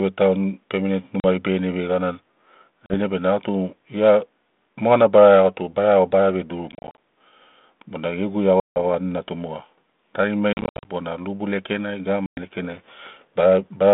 ḡevetauni pemenent numari beḡene vei-ḡana dainai bena au tu ḡia moḡana bara iaḡo tu bara iaḡo bara veduru moḡo bona ḡegu iaḡoiaḡo anina tu moḡa. Tarimarima bona lubu lekenai, gavamani lekenai bara bara